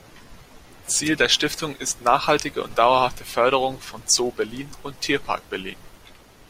Ziel der Stiftung ist nachhaltige und dauerhafte Förderung von Zoo Berlin und Tierpark Berlin.